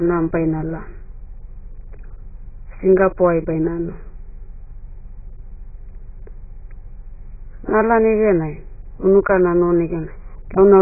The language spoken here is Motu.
nauram bainala. Singapore ai baina noh. Nala negenai, unuka nanoho neganai, lau